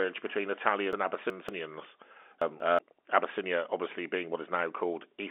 between Italians and Abyssinians. Um, Abyssinia, obviously, being what is now called